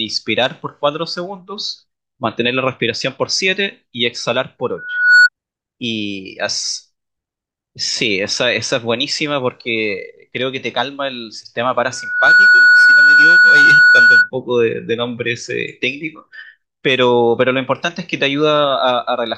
inspirar por 4 segundos, mantener la respiración por 7 y exhalar por 8. Y as- sí, esa, esa es buenísima porque creo que te calma el sistema parasimpático, si no me equivoco, ahí estando un poco de, de nombre ese técnico pero, pero lo importante es que te ayuda a, a relajar